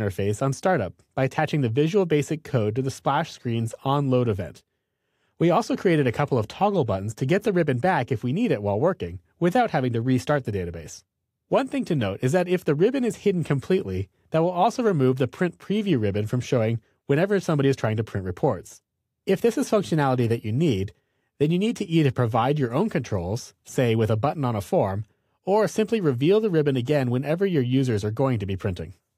interface on startup by attaching the Visual Basic code to the splash screen's onload event. We also created a couple of toggle buttons to get the ribbon back if we need it while working, without having to restart the database. One thing to note is that if the ribbon is hidden completely, that will also remove the print preview ribbon from showing whenever somebody is trying to print reports. If this is functionality that you need, then you need to either provide your own controls, say with a button on a form, or simply reveal the ribbon again whenever your users are going to be printing.